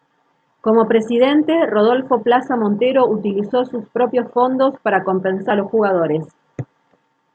Como presidente Rodolfo Plaza Montero utilizó sus propios fondos para compensar a los jugadores.